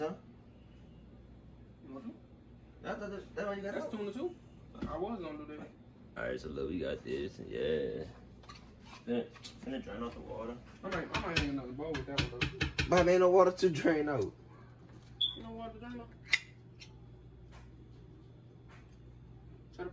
huh? You want to? That, that, that, that you got That's two and two. I was gonna do that. Alright, so look, we got this. Yeah. Finna, finna drain out the water. I might, I might need another bowl with that one, though. But ain't no water to drain out. No water to drain out? Try to